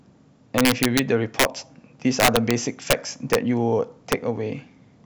and if you read the reports these are the basic facts that you will take away